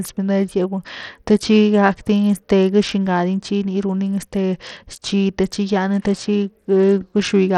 desyawan, chigakdin este gueshingagan chedini wnin este schi techiyane techiguegə shi